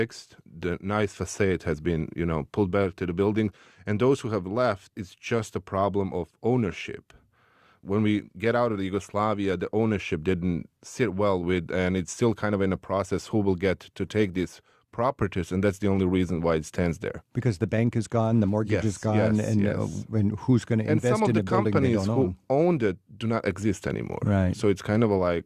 fixed. The nice facade has been, you know, pulled back to the building. And those who have left, it's just a problem of ownership when we get out of the Yugoslavia, the ownership didn't sit well with, and it's still kind of in a process who will get to take these properties, and that's the only reason why it stands there. Because the bank is gone, the mortgage yes, is gone, uh, yes, and, yes. Uh, and who's going to invest in the building And some of the companies who owned it do not exist anymore. Right. So it's kind of like